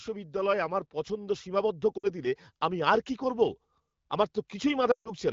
বিশ্ববিদ্যালয় আমার পছন্দ সীমাবদ্ধ দিলে আমি আর কি করবো? আমার তো কিছুই মাথায় ঢুকছে